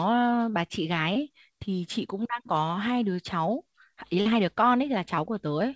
ờ, bà chị gái ấy, thì chị cũng đang có hai đứa cháu, ý là hai đứa con ấy là cháu của tớ ấy.